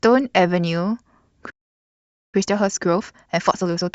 Stone Avenue Chiselhurst Grove and Fort Siloso